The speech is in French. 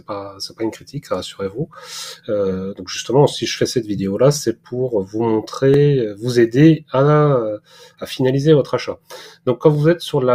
pas, c'est pas une critique, rassurez-vous. donc justement, si je fais cette vidéo-là, c'est pour vous montrer, vous aider à, à, finaliser votre achat. Donc quand vous êtes sur la